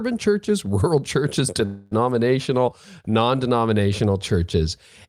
urban churches, rural churches, denominational, non denominational churches.